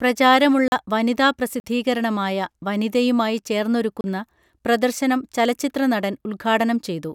പ്രചാരമുള്ള വനിതാ പ്രസിദ്ധീകരണമായ വനിതയുമായി ചേർന്നാരുക്കുന്ന പ്രദർശനം ചലചിത്രനടൻ ഉദ്ഘാടനം ചെയ്തു